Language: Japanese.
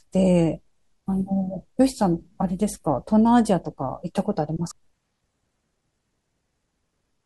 て、あの、よしさん、あれですか、東南アジアとか行ったことあります